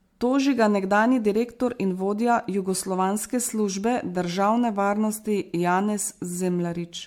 Toži ga nekdanji direktor in vodja jugoslovanske Službe državne varnosti Janez Zemljarič.